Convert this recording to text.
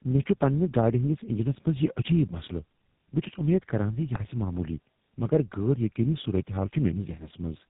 مےٚ چھ پننہ گاڑ ہندس انجنس منز یہ عجیب مسلہٕ۔ بہٕ چھس امید کران ز یہ آسہ معمولی، مگر غیر یقینی صورتحال چھ میٲنس ذہنس منٛز۔